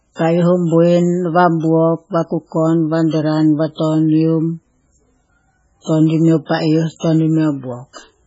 Pa'eh o boen, vabuok, vakukon, vadoran, vatonium, tonium meo pa'eoh, tonium meo buok